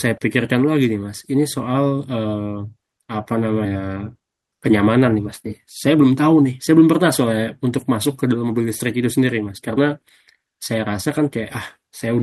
saya pikirkan lagi nih mas ini soal eh, apa namanya kayak kenyamanan nih mas nih saya belum tahu nih saya belum pernah soalnya untuk masuk ke dalam mobil listrik itu sendiri mas karena saya rasa kan kayak ah saya